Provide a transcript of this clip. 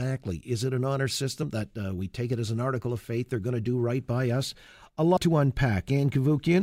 exactly? Is it an honor system that uh, we take it as an article of faith they're going to do right by us? A lot to unpack. Ann Cavoukian